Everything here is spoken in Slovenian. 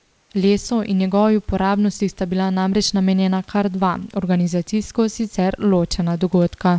Lesu in njegovi uporabnosti sta bila namreč namenjena kar dva, organizacijsko sicer ločena dogodka.